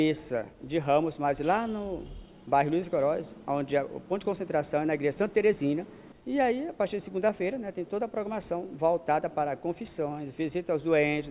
missa de ramos, mas lá no bairro Luiz Coróis, onde é o ponto de concentração é na igreja Santa Teresina, e aí, a partir de segunda-feira, né, tem toda a programação voltada para confissões, visita aos doentes,